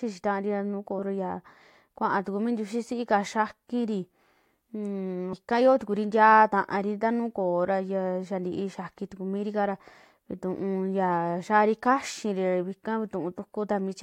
xii tari, nuj kootu kuaa ntiuxi si'íka xakiiri ikaa yoo tukuri ntiaa ntaari, ta nuju koo ra yantii tuku xakii mi ri kaa ra, vituun xaari kaxiirira, ika vitu'u tukuu ta mi